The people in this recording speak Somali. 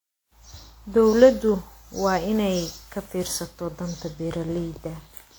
Dawladdu waa inay ka fiirsato danta beeralayda.